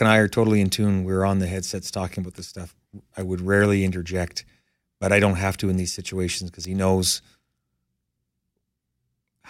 and I are totally in tune. We we're on the headsets talking about this stuff. I would rarely interject but I don't have to in these situations because he knows